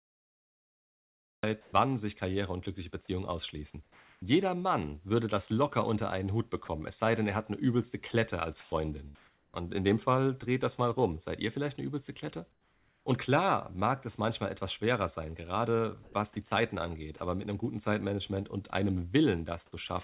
seit wann sich Karriere und glückliche Beziehungen ausschließen. Jeder Mann würde das locker unter einen Hut bekommen, es sei denn, er hat eine übelste Klette als Freundin. Und in dem Fall dreht das mal rum. Seid ihr vielleicht eine übelste Klette? Und klar mag das manchmal etwas schwerer sein, gerade was die Zeiten angeht, aber mit einem guten Zeitmanagement und einem Willen, das zu schaffen,